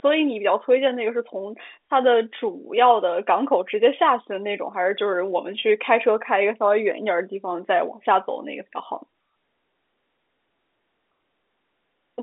所以你比较推荐那个是从它的主要的港口直接下去的那种，还是就是我们去开车开一个稍微远一点儿的地方再往下走那个比较好呢？